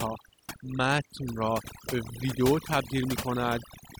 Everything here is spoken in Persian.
متن را به ویدیو تبدیل می کند تا